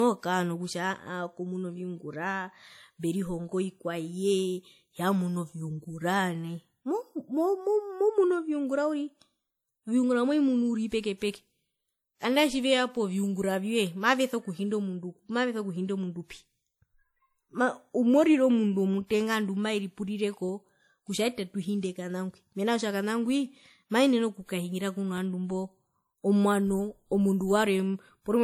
kaa nokutja komunu oviungura werihonga ovikwae hiyamuna oviungura mo mo momunu oviungura uriri oviungura movimunu uriri peke peke andae tjiveya poviungura vyoye maveso kuhinda omundu maveso kuhinda omundu pi omundu mo morire omundu omutenga ovandu kumaveripurireko kutja eta tuhinde kanangwi mena rokutja kana ngwi maenene okukahingira kuno vandu mbo omwano omundu warwe porumwe